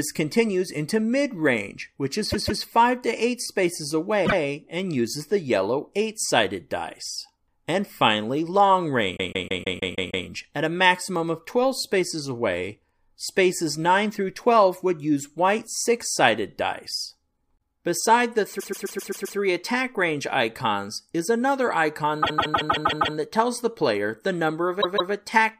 This continues into mid-range, which is 5 to 8 spaces away and uses the yellow 8-sided dice. And finally long range, at a maximum of 12 spaces away, Spaces 9 through 12 would use white six-sided dice. Beside the three attack range icons is another icon that tells the player the number of attack